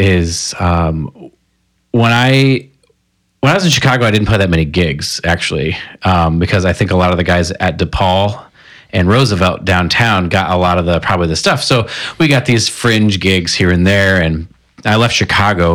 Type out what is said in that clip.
is um, when I when I was in Chicago, I didn't play that many gigs actually, um, because I think a lot of the guys at DePaul and Roosevelt downtown got a lot of the probably the stuff. So we got these fringe gigs here and there, and I left Chicago